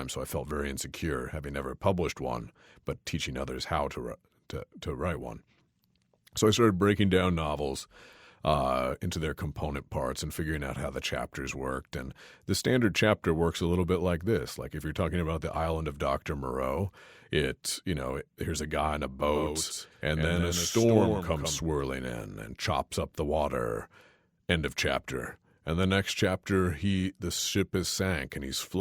so I felt very insecure, having never published one, but teaching others how to, to, to write one. So I started breaking down novels uh, into their component parts and figuring out how the chapters worked. And the standard chapter works a little bit like this. Like if you're talking about the island of Dr. Moreau, it, you know, here's a guy in a boat, and then a storm comes swirling in and chops up the water. End of chapter. And the next chapter, he the ship is sank and he's